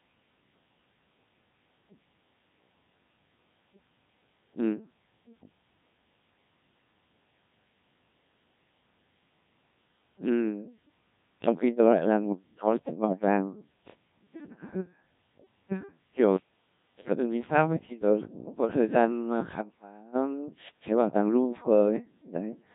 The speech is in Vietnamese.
ừ ừ trong khi tớ lại là một con nghiện bảo tàng kiểu tớ từng đi Pháp ấy thì tớ cũng có thời gian à, khám bảo tàng Louvre ấy đấy